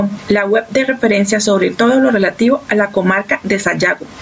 La web de referencia sobre todo lo relativo a la comarca de Sayago